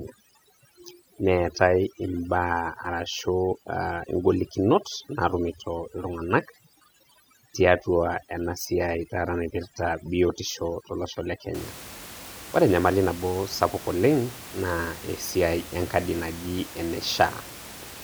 neetai mbaa arashu aah ingolikinot naatumito iltung'anak tiatua ena siai taata naipirta biotisho tolosho le Kenya. Ore enyamali nabo sapuk oleng' naa esiai enkadi naji ene SHA.